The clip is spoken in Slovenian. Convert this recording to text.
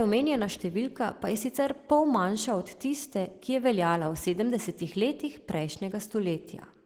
omenjena številka pa je sicer pol manjša od tiste, ki je veljala v sedemdesetih letih prejšnjega stoletja.